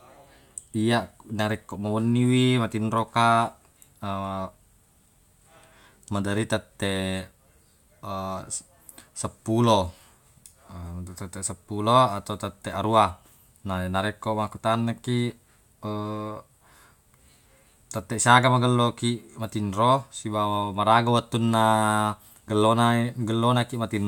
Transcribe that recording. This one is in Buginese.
iyya narekko wenniwi matinro kaq maderri tetteq sep- seppulo, tetteq-tetteq seppulo atau tetteq aruwa. Na narekko makkutanakiq tetteq siaga magello kiq matinro sibawa maraga wettunna gellona- gellonakiq